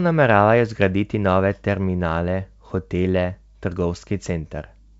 nameravajo zgraditi nove terminale, hotele, trgovski center.